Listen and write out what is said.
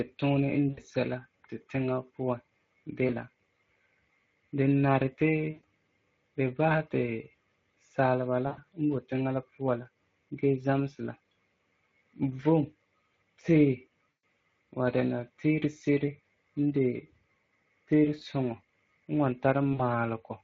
tuunɛ n sɛla tu tiŋa puan de la; di nari mɛ ti saaleba n boi tiŋa la puan la gee zamesɛ la vom tee, wan dɛna teere se'ere n de teere suŋɔ n wan tari maalegɔ